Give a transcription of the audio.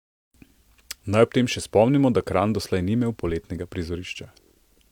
Naj ob tem še spomnimo, da Kranj doslej ni imel poletnega prizorišča.